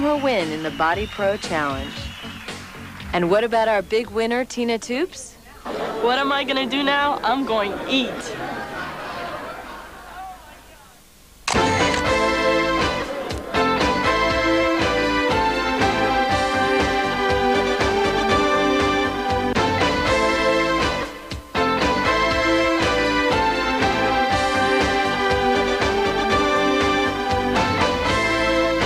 her win in the Body Pro Challenge. And what about our big winner, Tina Toops? What am I gonna do now? I'm going to eat.